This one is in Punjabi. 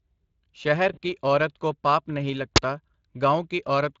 ਸ਼ਹਿਰ ਕੀ ਔਰਤ ਕੋ ਪਾਪ ਨਹੀਂ ਲਗਤਾ, ਗਾਓਂ ਕੀ ਔਰਤ